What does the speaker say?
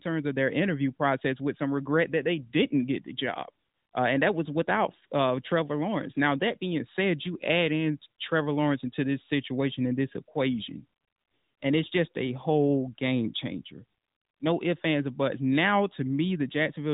terms of their interview process with some regret that they didn't get the job. Uh, and that was without uh, Trevor Lawrence. Now, that being said, you add in Trevor Lawrence into this situation and this equation, and it's just a whole game changer no ifs, ands, or buts. Now, to me, the Jacksonville